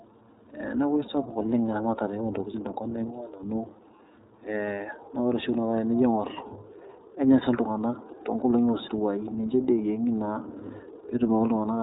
neeku eisapuk oleng eramatare oo ntokitin tenkop nainguaa nanu ,naa ore sii kuna tokitin tinijo aingurr naa kenya doi iltunganak too ngolongi oo siruai ninje doi eyiengi naa pee etumoki iltungana